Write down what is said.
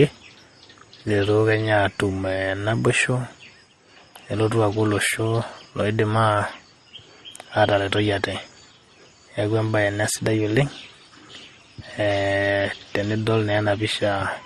kietuo kenya atum naboishu nelotu aaku olosho laidim ataretoi ate. Neeku embye ena sidai oleng' tenidol naa ena pisha